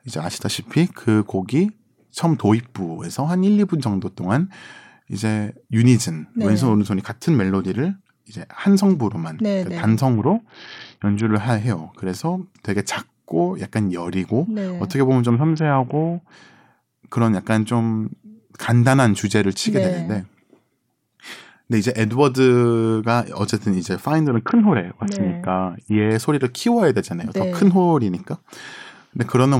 이제 아시다시피 그 곡이 처음 도입부에서 한 1, 2분 정도 동안 이제 유니즌 네. 왼손 오른손이 같은 멜로디를 이제 한 성부로만 네, 그 단성으로 네. 연주를 해요. 그래서 되게 작고 약간 여리고 네. 어떻게 보면 좀 섬세하고 그런 약간 좀 간단한 주제를 치게 네. 되는데 근데 이제 에드워드가 어쨌든 이제 파인더는 큰 홀에 네. 왔으니까 네. 얘 소리를 키워야 되잖아요. 더큰 네. 홀이니까. 근데 그러는